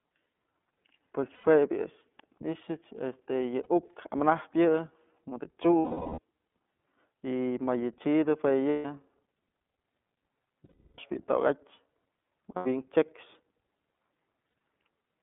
Pues jue bi'i a'ax nixëch este yë uk amanäp yë, mëdë chuch y mayë chidën jue yaxpë yë tokatyë awi'ink chekxë